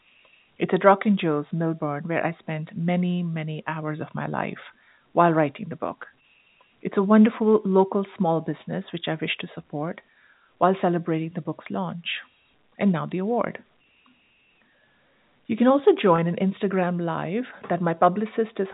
It's at Rock n Joe's, Millburn, where I spent many, many hours of my life while writing the book. It's a wonderful local small business which I wish to support while celebrating the book's launch and now the award. You can also join an Instagram live that my publicist is